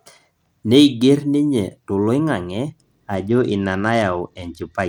neiger ninye toloing'ang'e ajo ina nayau enjipai